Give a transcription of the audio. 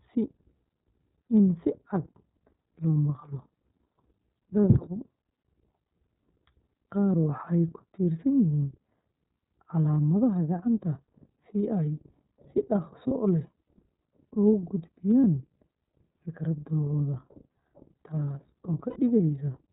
in si cad loo maqlo. Dadka qaar waxay ku tiirsan yihiin calaamadaha gacanta si ay si dhaqso leh ugu gudbiyaan fikradahooda, taas oo ka dhigeysa